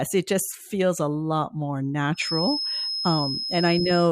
it just feels a lot more natural um and I know